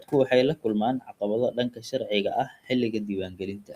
waxay la kulmaan caqabado dhanka sharciga ah xilliga diiwaangelinta.